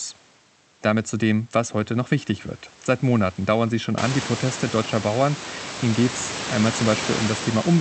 Damit zu dem, was heute noch wichtig wird. Seit Monaten dauern sie schon an, die Proteste deutscher Bauern. Ihnen geht es einmal zum Beispiel um das Thema